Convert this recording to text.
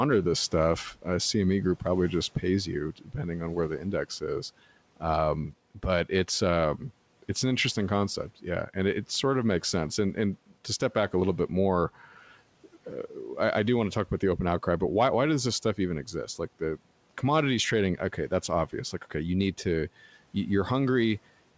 honor this stuff. A uh, CME group probably just pays you depending on where the index is. Um, but it's um, it's an interesting concept, yeah, and it, it, sort of makes sense. And and to step back a little bit more, uh, I, I, do want to talk about the open outcry. But why why does this stuff even exist? Like the commodities trading, okay, that's obvious. Like okay, you need to, you're hungry,